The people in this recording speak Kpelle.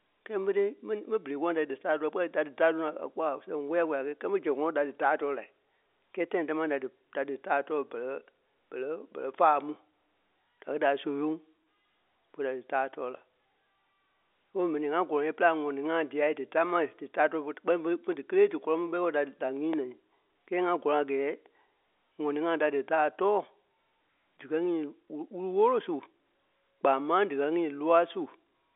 Kɛ́ ḿve nîi ḿve- m̀ve berei kɔ́lɔŋ da dítaa tɔ́ɔ kpɛlɛ da dítaa tɔ̂ɔ nɔ́ kpɔ a sɛŋ kôya-koya kɛ́ɛ. Kɛ́lɛ ḿve zɛŋ kɔ́lɔŋ da dítaa tɔ̂ɔ lai, kɛ́ tãi támaa da dí- da dítaa tɔ̂ɔ bɛrɛ- bɛrɛ faaŋ mu. Da kɛ̂ dîa soyɔŋ. Berei taa tɔ̂ɔ la. So mɛnii ŋȧ gɔ́lɔŋ é pîlaŋ ŋɔni-ŋa dîai dítamaai dítaa tulɛ ɓe- kpɛ́ni fêi- fé dí kélee dí kɔ́lɔŋ ɓɛ́i kɔ́lɔŋ da- da nyîi naai. Kɛɛ́ ŋa gɔ́lɔŋ a gɛɛ ŋɔni-ŋa da dítaa tɔ̂ɔ, díkɛ nyìi wúru wôlo su, kpaa máŋ díkɛ nyii lóa su,